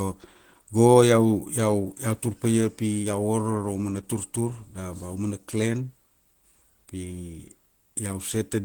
go iau, iau, turpaia pi iau oro raumana turtur da ba aumana klen pin pi iau set ta